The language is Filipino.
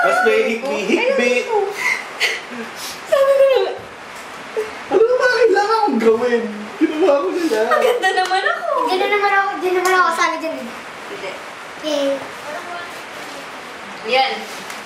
Mas may hikbi-hikbi. Oh, oh. Sabi ko naman. Ano ba kailangan kong gawin? Ginawa ko nila. Maganda naman ako. Hindi naman ako, hindi naman ako kasali dyan. Eh. Hindi. Okay. Eh. Yan.